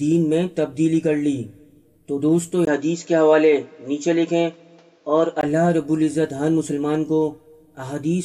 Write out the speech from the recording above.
दीन में तब्दीली कर ली तो दोस्तों हदीस के हवाले नीचे लिखें और अल्लाह रबुल्ज़त हर मुसलमान को अहदीस